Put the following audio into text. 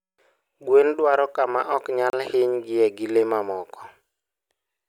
Gweno dwaro kama ok onyal hiny gie gi le mamoko.